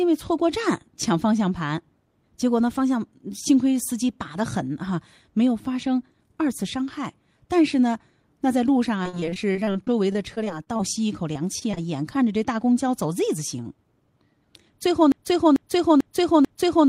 为错过站抢方向盘。结果呢，方向幸亏司机把得很哈，没有发生二次伤害。但是呢，那在路上啊，也是让周围的车辆倒吸一口凉气啊！眼看着这大公交走 Z 字形，最后呢，